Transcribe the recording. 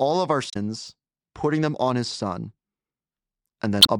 all of our sins, putting them on His Son, and then